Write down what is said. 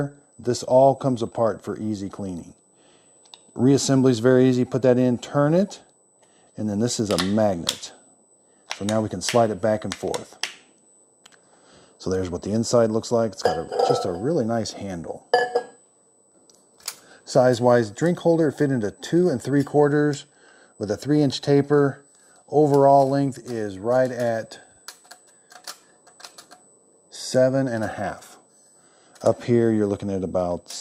This all comes apart for easy cleaning. Reassembly is very easy. Put that in, turn it, and then this is a magnet. So now we can slide it back and forth. So there's what the inside looks like. It's got a, just a really nice handle. Size-wise, drink holder fit into two and three quarters with a three inch taper Overall length is right at seven and a half. Up here, you're looking at about